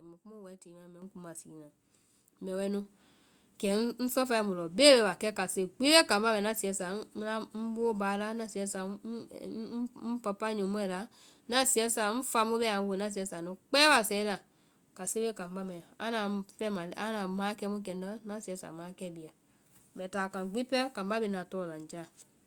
mu lɔ kiimu wɛɛ tée mɛa ŋ bɛ ŋ kuŋma siina, mbɛ wɛ nu, kɛ ŋ sɔfae mu lɔ bee ba. Kɛ kase gbi bee kambá mai, ŋna sɛɛ sa ŋ woo báa lɔ, ŋna sɛɛ sa ŋ papa nyɔmɔɛ la, ŋna sɛɛ sa ŋ fa mu bɛɛ a ŋ woo ŋna sɛɛ sa anu kpɛɛ la. kase bee kambá mai. anda ŋ fɛma-anda maãkɛ mu kɛ ŋndɔ, ŋna sɛɛ sa maãkɛ bhii la. mbɛ táa kaŋ gbi pɛɛ kambá bee na tɔɔ la ŋ jaa.